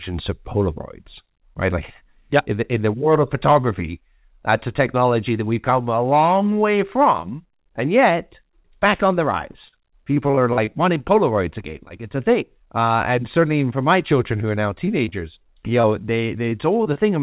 of Polaroids, right? Like yeah. in, the, in the world of photography, uh, That's a technology that we've come a long way from, and yet it's back on the rise. People are like wanting Polaroids again, like it's a thing. Uh, and certainly even for my children who are now teenagers, you know, they, they it's all the thing